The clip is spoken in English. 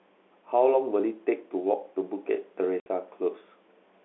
how long will it take to walk to Bukit Teresa Close